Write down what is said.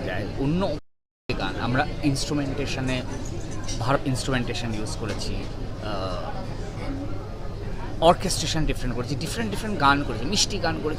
যায় অন্য গান আমরা ইনস্ট্রুমেন্টেশনে ইনস্ট্রুমেন্টেশন ইউজ করেছি অর্কেস্ট্রেশন ডিফারেন্ট করেছি ডিফারেন্ট ডিফারেন্ট গান করেছি মিষ্টি গান করেছি